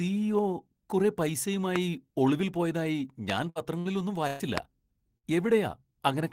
CEO. കുറെ പൈസയുമായി ഒളിവിൽ പോയതായി ഞാൻ പത്രങ്ങളിലൊന്നും വായിച്ചില്ല. എവിടെയാ അങ്ങനെ